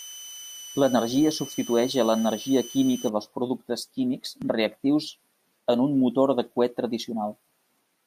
L'energia substitueix a l'energia química dels productes químics reactius en un motor de coet tradicional.